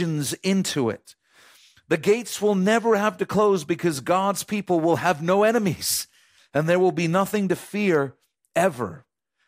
into it. The gates will never have to close because God's people will have no enemies and there will be nothing to fear ever.